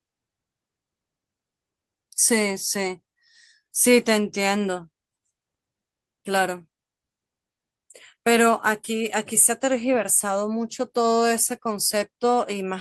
sí, sí, sí, te entiendo, claro. Pero aquí, aquí se ha tergiversado mucho todo ese concepto y más